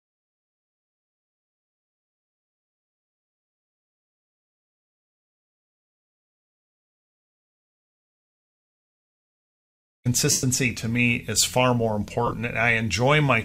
consistency to me is far more important and I enjoy my